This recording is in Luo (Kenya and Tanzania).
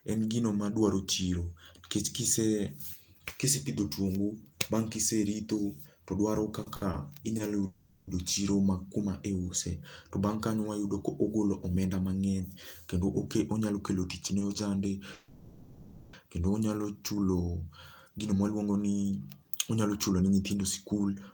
en gino madwaero chiro nikech kise, kisepidho otungu bang' ka iseritho to dwaro kaka inyalo yudo chiro ma kuma iuse. To bang' kanyo wayudo ka ogolo omenda mang'eny kendo oket onyalo kelo tich ne ojande, kendo onyalo chulo gino ma waluongo ni onyalo chulo ne nyithindo e sikul